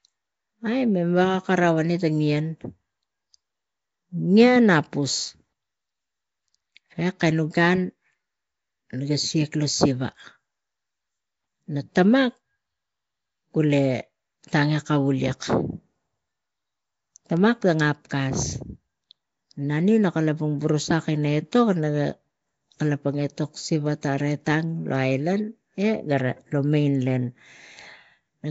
e mem gava ko karau eni tang ien pus. Kanu gan rik ga siak lo siva na tamak ule kavulik, tamak tang hap hap kas naniu naga kalapang ina buru sang ani tang etok siva tang lo ailan e gara lo mainland. Naga